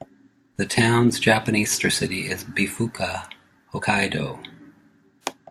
The town's Japanese sister city is Bifuka, Hokkaido.